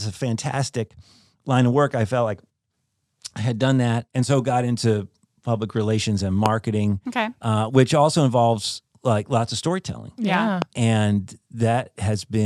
a fantastic line of work. I felt like I had done that, and so got into public relations and marketing, okay. uh, which also involves like lots of storytelling. Yeah, and that has